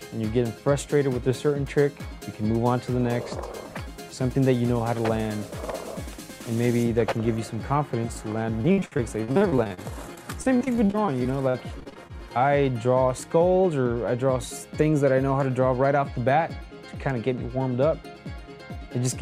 and you're getting frustrated with a certain trick, you can move on to the next, something that you know how to land, and maybe that can give you some confidence to land new tricks that you've never landed. Same thing with drawing, you know, like I draw skulls or I draw things that I know how to draw right off the bat to kind of get me warmed up. It just